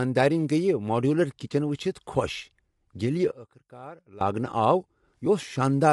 خانہ دارِنۍ گٔیہ ماڈیولر کچن وچھتھ خوش ییٚلہ یہ ٲخٕر کار لاگنہٕ آو۔ یہ اوس شاندار